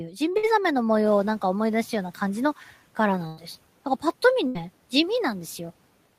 う、ジンベエザメの模様をなんか思い出すような感じの柄なんです。だからパッと見ね、地味なんですよ。